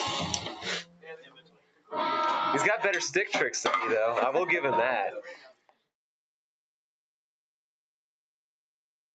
He's got better stick tricks than me, though. I will give him that.